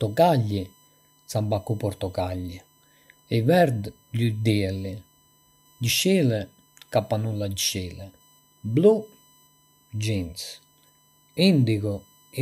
Portokalli: Zambaku portokalli E verdhë: Luledielli Jeshile: Kampanula jeshile Blu: jeans Indigo: